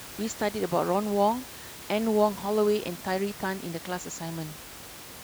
we studied about Ron Wong Anne Wong Holloway and Terry Tan in the class assignment